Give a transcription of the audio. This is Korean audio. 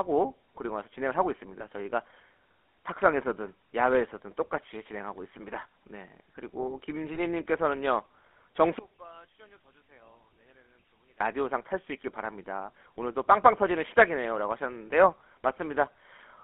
하고 그리고 와서 진행을 하고 있습니다. 저희가 탁상에서든 야외에서든 똑같이 진행하고 있습니다. 네 그리고 김진희님께서는요. 정수 오빠 출연료 더 주세요. 내년에는 두 분이 라디오상 탈 수 있길 바랍니다. 오늘도 빵빵 터지는 시작이네요라고 하셨는데요. 맞습니다.